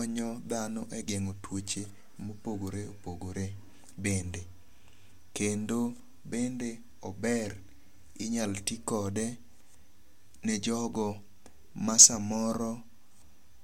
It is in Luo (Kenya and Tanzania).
kony thano e gengo' tuoche mopogore opogore bende, kendo bende ober inyal ti kode ne jogo ma samoro